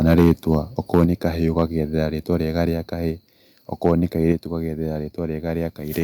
mwana rĩtwa okorwo nĩ kahĩĩ ũgagethĩra rĩtwa rĩega rĩa kahĩĩ okorwo nĩ kairĩtu ũgagethera rĩtwa rĩega rĩa